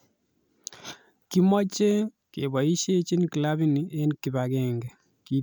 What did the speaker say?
"Kemeche keboisieji klabini eng kibagenge."